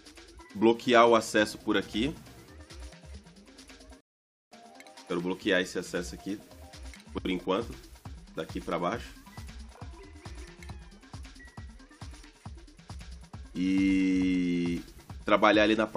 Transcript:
bloquear o acesso por aqui. Quero bloquear esse acesso aqui por enquanto, daqui para baixo. e trabalhar ali na